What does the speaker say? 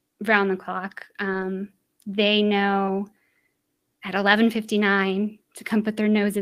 round the clock. Um, they know at eleven fifty nine to come put their noses